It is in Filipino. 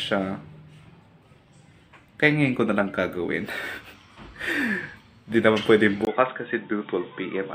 siya, kaya ngayon ko na lang gagawin. Hindi naman pwede bukas kasi due 12 p.m.